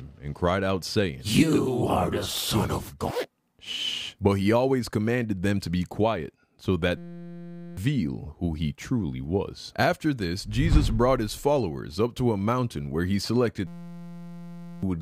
and cried out, saying, You are the Son of God. But he always commanded them to be quiet so that reveal who he truly was. After this, Jesus brought his followers up to a mountain where he selected would